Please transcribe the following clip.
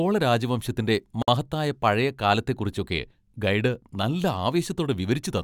ചോള രാജവംശത്തിന്റെ മഹത്തായ പഴയ കാലത്തെക്കുറിച്ചൊക്കെ ഗൈഡ് നല്ല ആവേശത്തോടെ വിവരിച്ചു തന്നു.